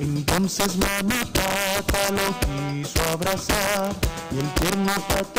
Entonces mamá pata lo quiso abrazar y el tierno